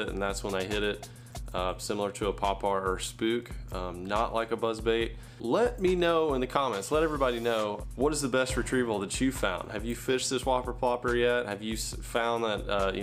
it, and that's when I hit it uh, similar to a Popper or Spook, um, not like a Buzzbait. Let me know in the comments, let everybody know, what is the best retrieval that you found? Have you fished this Whopper Plopper yet? Have you found that, uh, you